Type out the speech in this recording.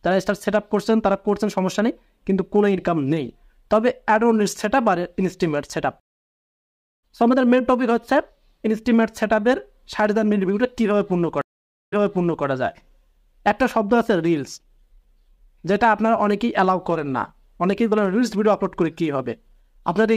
যারা stars set up করছেন তারা করছেন সমস্যা নেই কিন্তু কোনো ইনকাম নেই তবে অ্যাডোনির সেট আপ আর ইনস্টিমেট সেট আপ সো আমাদের মেন টপিক হচ্ছে ইনস্টিমেট সেট আপের সাড়ে চার মিনিট ভিডিওটা কীভাবে পূর্ণ করা যায় একটা শব্দ আছে রিলস যেটা আপনারা অনেকেই অ্যালাউ করেন না অনেকেই বলেন রিলস ভিডিও আপলোড করে কী হবে আপনারা